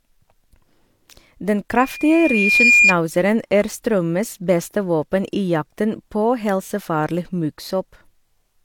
Den kraftige riesenschnauzeren er Strømmes beste våpen i jakten på helsefarlig muggsopp.